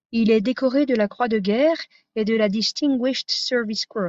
Il est décoré de la Croix de guerre et de la Distinguished Service